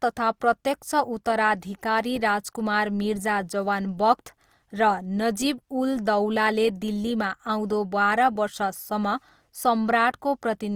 तथा प्रत्यक्ष उत्तराधिकारी राजकुमार मिर्जा जवान बख्त र नजिब उल दौलाले दिल्लीमा आउँदो बाह्र वर्षसम्म सम्राटको